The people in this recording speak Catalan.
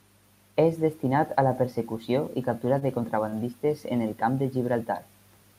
És destinat a la persecució i captura de contrabandistes en el camp de Gibraltar.